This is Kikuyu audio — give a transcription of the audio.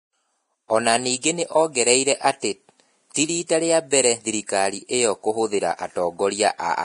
O na ningĩ nĩ ongereire atĩ ti riita rĩa mbere thirikari ĩyo kũhũthia atongoria a